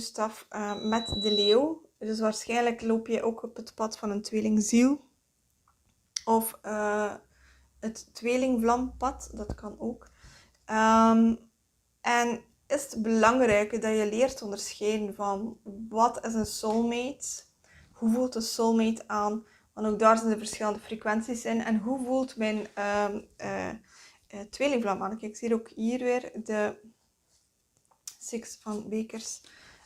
staf eh, met de leeuw. Dus waarschijnlijk loop je ook op het pad van een tweelingziel. Of uh, het tweelingvlampad, dat kan ook. Ehm, en is het belangrijk dat je leert onderscheiden van wat is een soulmate hoe voelt de soulmate aan? Want ook daar zijn de verschillende frequenties in. En hoe voelt mijn um, aan? Kijk, ik zie ook hier weer de Six van Bekers.